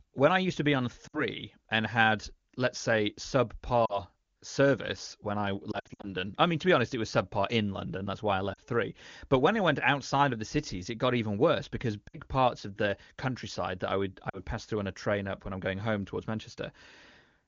when I used to be on three and had, let's say, subpar service when I left London. I mean, to be honest, it was subpar in London. That's why I left three. But when I went outside of the cities, it got even worse because big parts of the countryside that I would I would pass through on a train up when I'm going home towards Manchester